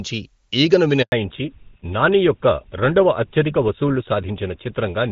ఈగను మినహాయించి, నాని యొక్క రెండవ అత్యధిక వసూళ్లు సాధించిన చిత్రంగా